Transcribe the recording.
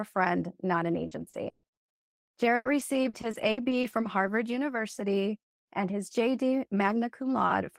a friend, not an agency. Jarret received his AB from Harvard University and his JD magna cum laude